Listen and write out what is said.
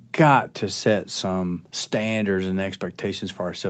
got to set some standards and expectations for ourselves